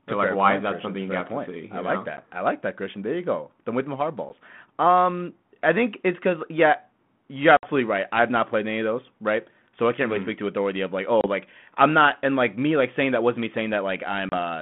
So like why is that something you have point. to see? You I know? like that. I like that, Christian. There you go. Then with my hardballs. Um, I think it's because yeah, you're absolutely right. I've not played any of those, right? So I can't really mm. speak to authority of like, oh, like I'm not, and like me, like saying that wasn't me saying that like I'm uh